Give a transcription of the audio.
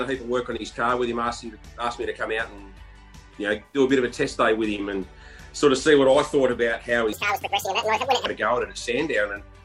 a heap of work on his car with him, asked, him, asked me to come out and you know, do a bit of a test day with him and sort of see what I thought about how his car was progressing and that. And I went out and had a go at it at Sandown, and